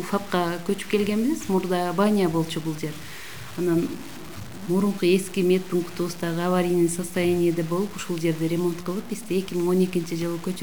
фапка көчүп келгенбиз мурда баня болчу бул жер анан мурунку эски медпунктубуздагы аварийный состояниеде болуп ушул жерди ремонт кылып бизди эки миң он экинчи жылы